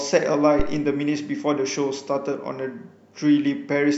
set alight in the minutes before the show started on a drily Paris